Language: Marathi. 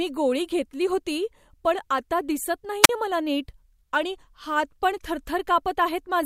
गोळी घेतली होती पण आता दिसत नाहीये मला नीट आणि हात पण थरथर कापत आहेत